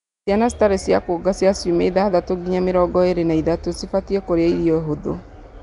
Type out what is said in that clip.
ciana citarĩ cĩa kuonga cia ciumia ithathatu nginya mĩrongo ĩĩrĩ na ithatũ cibatiĩ kũrĩa irio hũthũ